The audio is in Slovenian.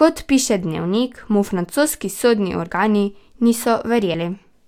Kot piše Dnevnik, mu francoski sodni organi niso verjeli.